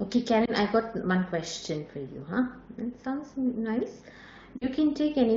okay Karen I got one question for you !huh! that sounds nice you can take